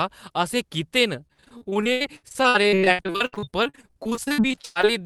असें कीते न उʼनें साढ़े नैट्टवर्क उप्पर कुसै बी चाल्ली